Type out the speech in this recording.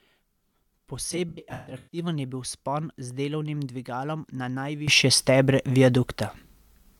Posebej atraktiven je bil vzpon z delovnim dvigalom na najvišje stebre viadukta.